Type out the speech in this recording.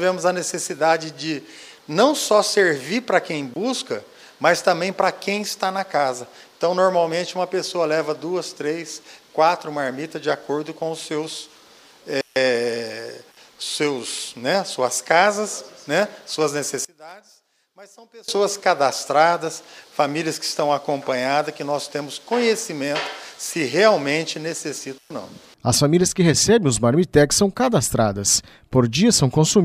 tivemos a necessidade de não só servir para quem busca, mas também para quem está na casa. Então normalmente uma pessoa leva duas, três, quatro marmitas de acordo com os seus é, seus, né, suas casas, né, suas necessidades, mas são pessoas cadastradas, famílias que estão acompanhadas, que nós temos conhecimento se realmente necessitam ou não. As famílias que recebem os marmitex são cadastradas. Por dia são consumidos